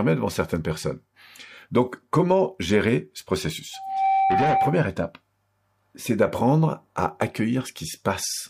devant certaines personnes. Donc, comment gérer ce processus Eh bien, la première étape, c'est d'apprendre à accueillir ce qui se passe